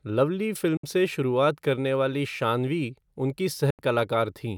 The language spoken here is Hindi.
लवली फ़िल्म से शुरुआत करने वाली शान्वी उनकी सह कलाकार थीं।